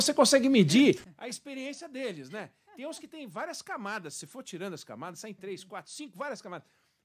você consegue medir a experiência deles, né? Tem uns que têm várias camadas. Se for tirando as camadas, saem três, quatro, cinco, várias camadas.